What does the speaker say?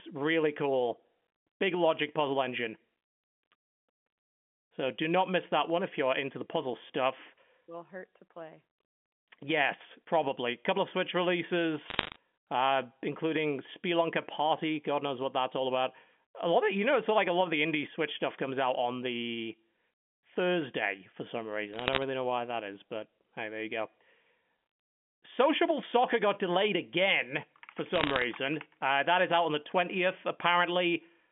really cool. Big logic puzzle engine. So do not miss that one if you're into the puzzle stuff. Will hurt to play. Yes, probably. Couple of Switch releases uh, including Spelunker Party. God knows what that's all about. A lot of you know, so like a lot of the indie Switch stuff comes out on the Thursday for some reason. I don't really know why that is, but hey, there you go. Sociable Soccer got delayed again for some reason. Uh, that is out on the 20th, apparently.